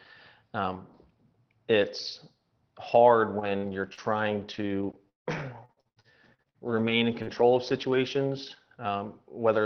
Um, it's hard when you're trying to remain in control of situations, um, whether